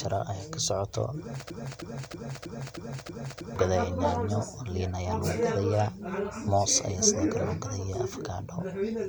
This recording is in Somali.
aya kaaso coto gadaya nyaanyo, liin aya lugu gadaya, moos aya sidokale lugu gadaya afakadho